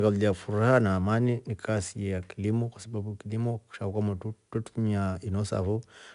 nkakolya furaha na amani ni kasi ya kilimo kwa sababu kilimo sha kwa motu twetumia inyosa fo